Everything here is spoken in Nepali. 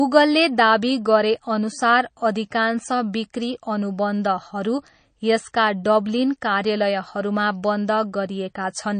गुगलले दाबी गरेअनुसार अधिकांश बिक्री अनुबन्धहरू यसका डब्लिन कार्यालयहरूमा बन्द गरिएका छन्।